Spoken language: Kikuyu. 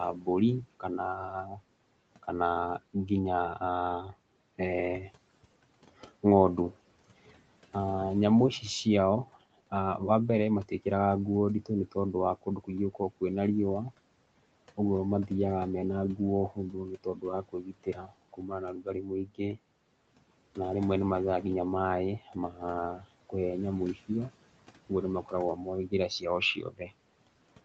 mbũri kana, kana nginya ng'ondu. Nyamũ ici ciao, wa mbere mati ĩkĩraga nguo nditũ nĩ tondũ wa kũndũ kũingĩ gũkoragwo kwĩna riũa, ũguo mathiaga mena nguo hũthũ nĩ tondũ wa kwĩgitĩra kumana na ũrugarĩ mũingĩ. Na rĩmwe nĩ maagaga nginya maĩ ma kũhe nyamũ icio, ũguo nĩ makoragwo moĩ njĩra ciao ciothe.